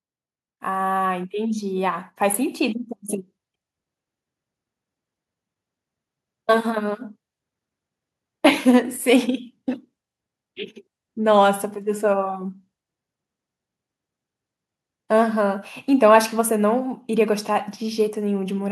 Ah, entendi. Ah, faz sentido. então, assim. Aham, sim. Nossa, pois eu sou. Aham. Então, acho que você não iria gostar de jeito nenhum de morar